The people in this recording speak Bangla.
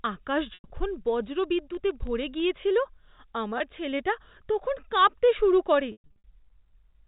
আকাশ যখন বজ্রবিদ্যুতে ভরে গিয়েছিল আমার ছেলেটা তখন কাঁপতে শুরু করে।